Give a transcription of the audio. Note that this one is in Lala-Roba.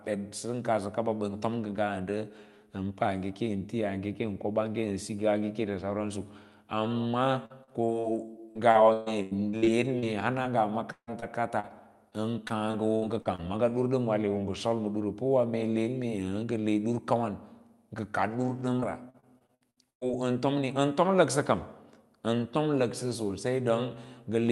bet san kadsa kaba ban tom nga nga anda an paagekeu tiaage ken kobaage ke sikaage aam ko mas hen mee hana ngaa makaranta ngan kaan nga kang ma duru da nga sol ma baata par wa kuiya ngale dur kawan nga kad dur damra wai tomi an tom laks kam an tom laksa sosai nga